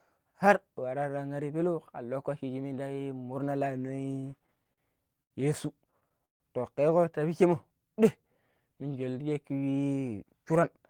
har wara tere n are peleu ƙeƙƙo mommo lokaci shi minda yun murna lannoi yeesu to kekko ti picce mmo ɗoi min jal ta shaƙƙi shuran